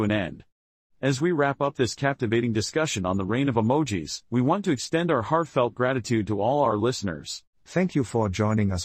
an end. As we wrap up this captivating discussion on the reign of emojis, we want to extend our heartfelt gratitude to all our listeners. Thank you for joining us